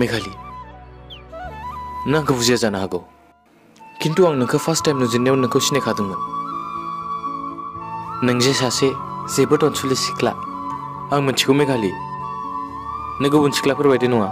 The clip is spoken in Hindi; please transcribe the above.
मेघालि नांखौ बुजिया जानो हागौ खिन्थु आं नोंखौ फार्स्ट टाइम नुजेननायाव नोंखौ सिनायखादोंमोन नों सासे जोबोद अनसुलि सिख्ला आं मिथिगौ मेघालि नों गुबुन सिख्लाफोरबायदि नङा